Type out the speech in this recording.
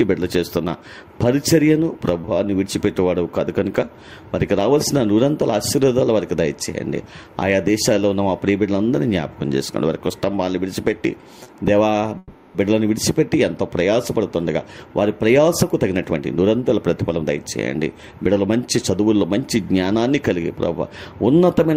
బిడ్డలు చేస్తున్న పరిచర్యను ప్రభువాన్ని విడిచిపెట్టేవాడు కాదు కనుక వారికి రావాల్సిన నూరంతల ఆశీర్వాదాలు వారికి దయచేయండి ఆయా దేశాల్లో ఉన్న మా ప్రియ బిడ్డలందరినీ జ్ఞాపకం చేసుకోండి వారి కుటుంబాలను విడిచిపెట్టి దేవా బిడ్డలను విడిచిపెట్టి ఎంతో ప్రయాసపడుతుండగా వారి ప్రయాసకు తగినటువంటి నూరంతల ప్రతిఫలం దయచేయండి బిడ్డలు మంచి చదువుల్లో మంచి జ్ఞానాన్ని కలిగి ప్రభు ఉన్నతమైన